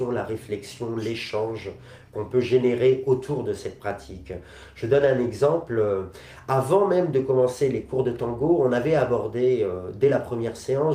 la réflexion, l'échange qu'on peut générer autour de cette pratique. Je donne un exemple. Avant même de commencer les cours de tango, on avait abordé, euh, dès la première séance,